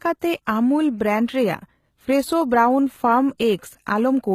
ᱠᱟᱛᱮ ᱟᱢᱩᱞ ᱵᱨᱟᱱᱰ ᱨᱮᱭᱟᱜ Fresho brown farm eggs ᱟᱞᱚᱢ